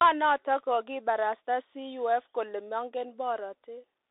Ngaa notok, kokiibarasta CUF kole mengen borotet.